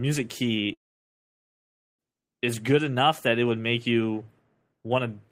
music key is good enough that it would make you want to